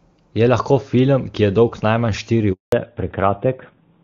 Je lahko film, ki je dolg najmanj štiri ure, prekratek?